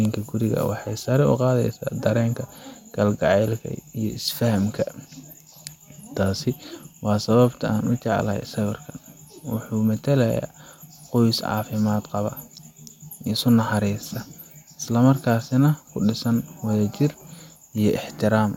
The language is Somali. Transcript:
kalmeynaay, waxey sare un qadeysa kalgacelka guriga iyo isfahamka guriga, tasi waa sababtaa an ujeclahay sawirkan, wuxu matalaya qoys cafimad qawa ,isku naxarista oo isla markasna ku dhisan wadajir iyo ixtiraam